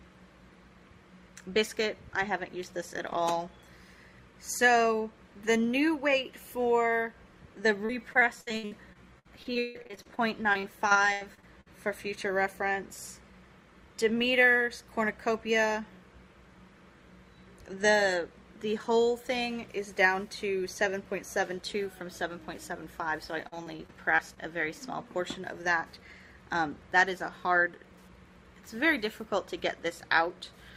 Biscuit, I haven't used this at all. So the new weight for the repressing here is 0.95 for future reference. Demeter's cornucopia, the the whole thing is down to 7.72 from 7.75, so I only pressed a very small portion of that. Um, that is a hard, it's very difficult to get this out